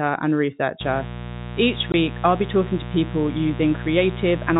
and researcher. Each week, I'll be talking to people using creative and